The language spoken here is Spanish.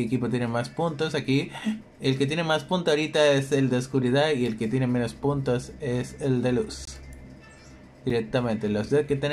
equipo tiene más puntos. Aquí el que tiene más puntos ahorita es el de oscuridad y el que tiene menos puntos es el de luz. Directamente, los dos que